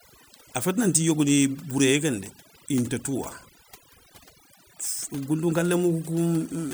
a féti nanti yogoni bouréyé guéni dé. Intatouwa goundounka lémoukou